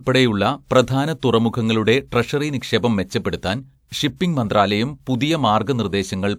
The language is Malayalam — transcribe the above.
ഉള്‍പ്പെടെയുള്ള പ്രധാന തുറമുഖങ്ങളുടെ ട്രഷറി നിക്ഷേപം മെച്ചപ്പെടുത്താന്‍ ഷിപ്പിംഗ് മന്ത്രാലയം പുതിയ മാര്‍ഗനിര്‍ദ്ദേശങ്ങള്‍